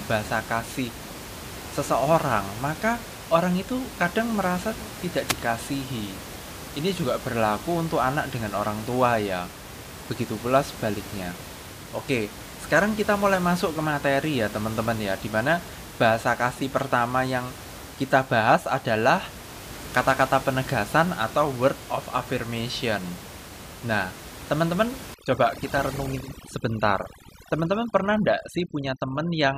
bahasa kasih seseorang maka orang itu kadang merasa tidak dikasihi ini juga berlaku untuk anak dengan orang tua ya begitu pula sebaliknya Oke, sekarang kita mulai masuk ke materi ya teman-teman ya, di mana bahasa kasih pertama yang kita bahas adalah kata-kata penegasan atau word of affirmation. Nah, teman-teman coba kita renungin sebentar. Teman-teman pernah ndak sih punya teman yang